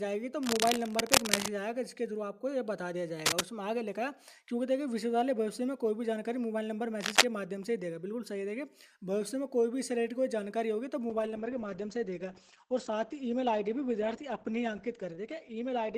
जाएगी तो mobile number पर एक मैसेज आएगा जिसके थ्रू आपको ये बता दिया जाएगा और उसमें आगे लिखा क्योंकि देखिए विश्वविद्यालय भविष्य में कोई भी जानकारी मोबाइल नंबर मैसेज के माध्यम से देगा बिल्कुल सही देखिए भविष्य में कोई भी इस रिलेटेड कोई जानकारी होगी तो मोबाइल नंबर के माध्यम से देगा और साथ ही ईमेल आईडी भी विद्यार्थी अपनी अंकित करे देखिए ईमेल आईडी